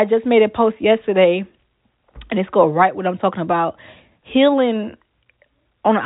just made a post yesterday and it's go right what I'm talking about. Healing on the